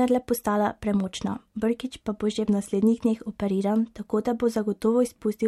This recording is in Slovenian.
vendarle postala premočna, Brkić pa bo že v naslednjih dneh operiran, tako da bo zagotovo izpustil